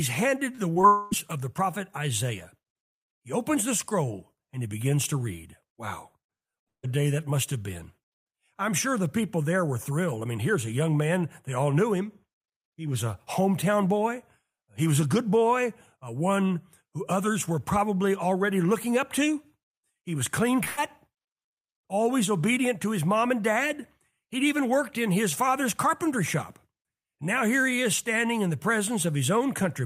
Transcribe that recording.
handed the words of the prophet Isaiah. He opens the scroll and he begins to read. Wow, what a day that must have been. I'm sure the people there were thrilled. I mean, here's a young man, they all knew him. He was a hometown boy. He was a good boy, uh, one who others were probably already looking up to. He was clean cut, always obedient to his mom and dad. He'd even worked in his father's carpentry shop. Now here he is standing in the presence of his own countrymen,